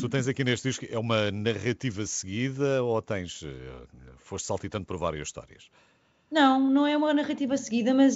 tu tens aqui neste disco, é uma narrativa seguida ou tens, eh, foste saltitando por várias histórias? Não, não é uma narrativa seguida, mas